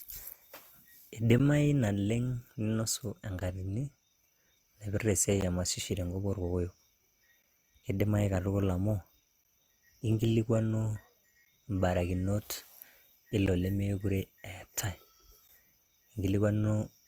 Idimayu naleng ninosuenkatini nairpirta enkolong emashishi te enkop orkokoyo . Kidimayu katukul amu inkilikwanu imbarakinot ilo lemekure eetae . Inkilikwanu